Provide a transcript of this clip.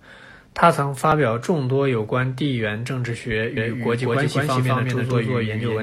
他曾发表众多有关地缘政治学与国际关系方面的着作与研究文